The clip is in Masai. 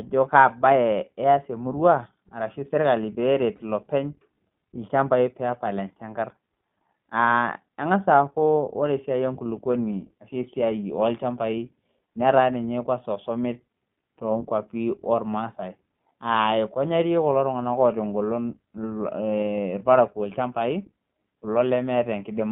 ajo kaanae eas emurua ashu serkali peret lopeny enkop pwpal enchangar kengasa aku ore esiai enkulukuoni ashu esiaia olchambai netaa osomit to kwapi ormaasai ikonyatie kulo tunganak ogol irparakuo mpisai lchambai kulo lemwwta enkidimata